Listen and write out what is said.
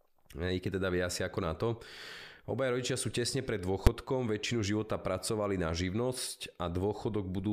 i keď teda vie asi ako na to. Obaja rodičia sú tesne pred dôchodkom, väčšinu života pracovali na živnosť a dôchodok budú